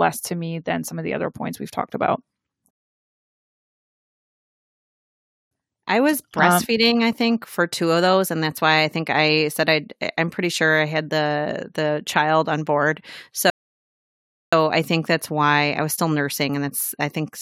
less to me than some of the other points we've talked about. I was um, breastfeeding, um, I think, for two of those, and that's why I think I said I. Eh, I'm pretty sure I had the the child on board, so I think that's why I was still nursing, and that's I think